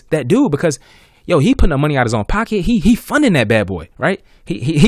that dude because yo, he putting the money out his own pocket. He he funding that bad boy, right? He, he, he